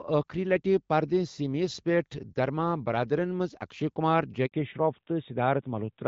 ٲخٕری لَٹہِ پردے سیمیں یس پٮ۪ٹھ دھرما برادرَن منٛز اکشے کمار، جیکی شرٛاف تہٕ سدھارتھ ملہوتراہَس